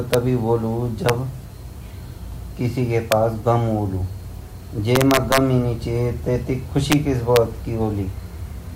पर हमे उसको महसूस नि कर पान अर जब क्वे दुखा बाद हमते क्वे ख़ुशी मिन ता हमते पता चन की हमते